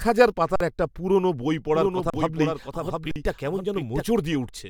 হাজার পাতার একটা পুরনো বই পড়ার কথা ভাবলেই আমার পেটটা কেমন যেন মোচড় দিয়ে উঠছে।